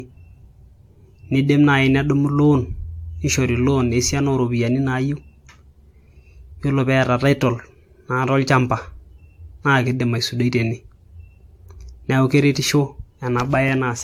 neidim naaji nedumo loan neishoro loan esiana ooropiyiani naayieu Yiolo peeta title naata olchamba naakeidim aisudoi tene neeku keretisho ena baye naasitai